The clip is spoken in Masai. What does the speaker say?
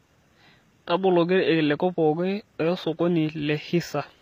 taboloki irkiliku pooki eosokoni lehisa